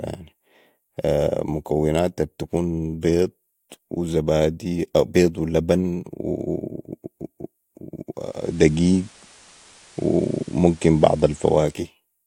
يعني مكوناتا بتكون بيض وزبادي او بيض ولبن ودقيق و ممكن بعض الفواكه